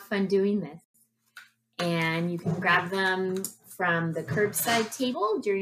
fun doing this. And you can grab them from the curbside table during